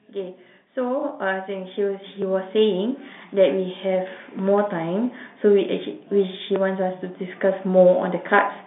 okay so I was saying she was she was saying that we have more time so we actually we she wants us to discuss more on the cards